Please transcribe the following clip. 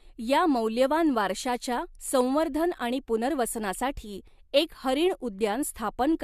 या मौल्यवान वारशाच्या संवर्धन आणि पुनर्वसनासाठी एक हरीण उद्यान स्थापन